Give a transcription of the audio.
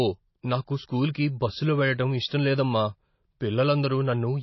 నాకు స్కూల్కి బస్సులో వెళ్ళటం ఇష్టం లేదమ్మా. పిల్లలందరూ నన్ను